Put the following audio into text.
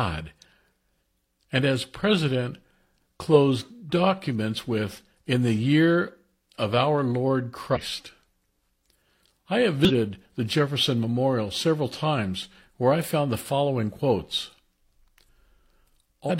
God, and as president, closed documents with, in the year of our Lord Christ. I have visited the Jefferson Memorial several times where I found the following quotes